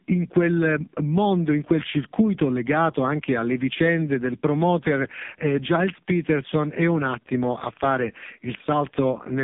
in quel mondo, in quel circuito legato anche alle vicende del promoter eh, Giles Miles Peterson e un attimo a fare il salto